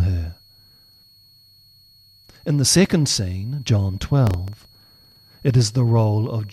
her. In the second scene, John 12, it is the role of